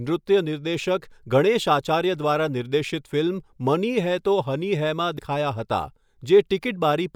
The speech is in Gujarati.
નૃત્યનિર્દેશક ગણેશ આચાર્ય દ્વારા નિર્દેશિત ફિલ્મ 'મની હૈ તો હની હૈ'માં દેખાયા હતા, જે ટીકીટ બારી